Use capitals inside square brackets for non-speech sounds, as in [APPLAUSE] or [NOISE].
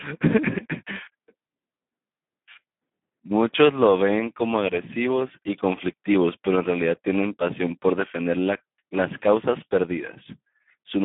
[LAUGHS] Muchos lo ven como agresivos y conflictivos, pero en realidad tienen pasión por defender la- las causas perdidas. Su